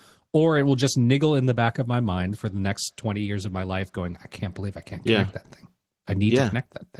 or it will just niggle in the back of my mind for the next 20 years of my life going, I can't believe I can't connect yeah. that thing. I need yeah. to connect that